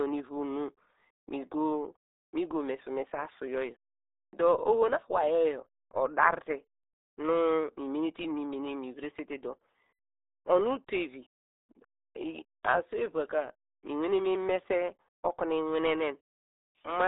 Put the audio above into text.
nu ivur nu me go. mi go mese umer aru yor yor. dor oho nu awayo yor odar te nu mi mene te inum nu mi yor mi vuresete dor. onu tevi asu iva ka mi wane mi mese okunu inwinernen ma